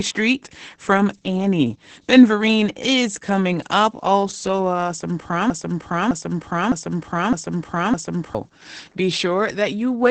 Street from Annie. Ben Vereen is coming up. Also, uh, some promised Show. Be sure that you wake